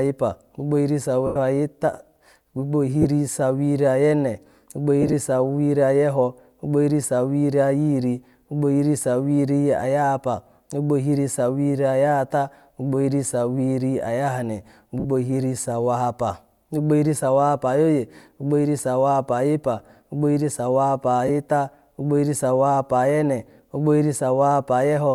ayepa, gbogbo ihiri sawihiri ayeta, gbogbo ihiri sawihiri ayene, gbogbo ihiri sawihiri ayeho, gbogbo ihiri sawihiri ayihiri, gbogbo ihiri sawihiri ayahapa, gbogbo ihiri sawihiri ayahata, gbogbo ihiri sawihiri ayahane, gbogbo ihiri sawahapa, gbogbo ihiri sawahapa ayoye, gbogbo ihiri sawahapa ayepa, gbogbo ihiri sawahapa ayeta, gbogbo ihiri sawahapa ayene, gbogbo ihiri sawahapa ayeho,